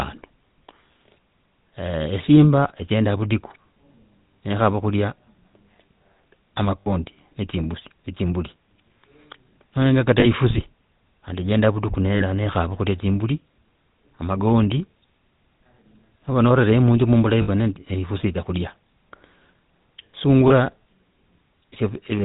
kavandu, ooo esimba ejendaa vudiku nekhava khulia amagondi no tsimbusi, ne tsimbuli, nohonga kata efusi ejendaa vudiku nekhava khulia tsimbuli, magondi, nova norereyo munzu yiye vulahi vwene ne efusi yitsa khulia sungura